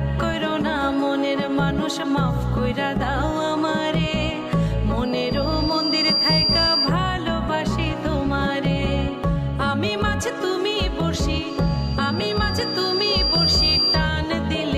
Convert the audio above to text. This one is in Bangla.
করো না মনের মানুষ মাফ কইরা দাও আমারে মনেরও মন্দির থাইকা ভালোবাসি তোমারে আমি মাছ তুমি বসি আমি মাছ তুমি